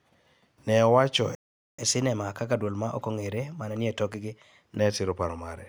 ne owacho e sinema kaka duol ma ok ong�ere ma ne ni e tokgi ne siro paro mare.